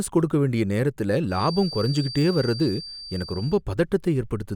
கொடுக்க வேண்டிய நேரத்தத்துல லாபம் கொறஞ்சிக்கிட்டே வர்றது எனக்கு ரொம்ப பதட்டத்தை ஏற்படுத்துது.